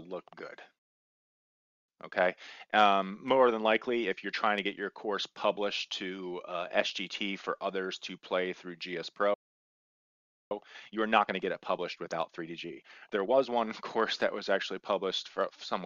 look good okay? Um, more than likely, if you're trying to get your course published to uh, SGT for others to play through GS Pro, you are not gonna get it published without 3DG. There was one course that was actually published somewhat